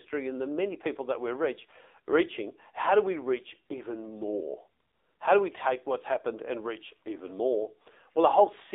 ministry and the many people that we reach reaching, how do we reach even more? How do we take what's happened and reach even more? Well, a whole